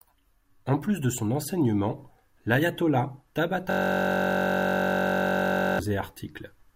En plus de son enseignement, l'Ayatollah Tabataba'i et articles.